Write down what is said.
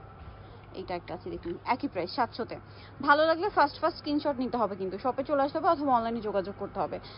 এইটা একটা আছে দেখুন একই প্রাইস সাতশোতে ভালো লাগলে ফার্স্ট ফার্স্ট স্ক্রিনশট নিতে হবে কিন্তু শপে চলে আসতে হবে অথবা অনলাইনে যোগাযোগ করতে হবে